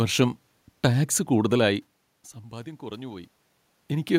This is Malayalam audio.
വർഷം ടാക്സ് കൂടുതലായി സമ്പാദ്യം കുറഞ്ഞു പോയി. എനിക്ക്